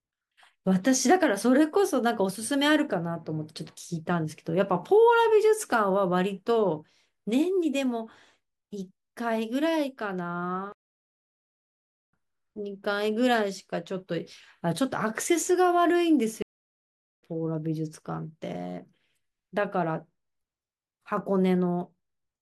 私だからそれこそなんかおすすめあるかなと思ってちょっと聞いたんですけど、やっぱポーラ美術館は割と年にでも1回ぐらいかな。2回ぐらいしかちょっと、あ、ちょっとアクセスが悪いんですポーラ美術館って。だから箱根の